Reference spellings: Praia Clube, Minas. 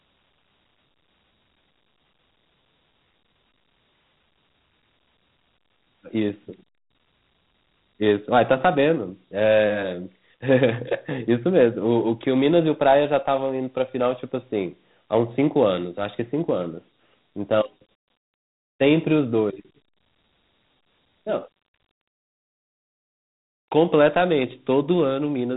isso, isso. Uai, tá sabendo. É... Isso mesmo. O, o que o Minas e o Praia já estavam indo pra final, tipo assim, há uns cinco anos. Acho que cinco anos. Então, sempre os dois. Não, Completamente. Todo ano, Minas